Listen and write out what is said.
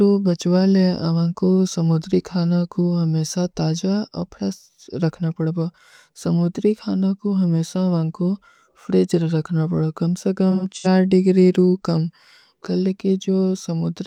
ବଚ୍ଵାଲେ, ଆମାଂକୋ ସମୁଦ୍ରୀ ଖାନା କୋ ହମେସା ତାଜା ଅପ୍ରସ ରଖନା ପଡବା। ସମୁଦ୍ରୀ ଖାନା କୋ ହମେସା ଆମାଂକୋ ଫ୍ରେଜ ରଖନା ପଡବା। କମସକମ ଚାର ଡିଗରୀ ରୂ କମ। କଲକେ ଜୋ ସମୁଦ୍ରୀ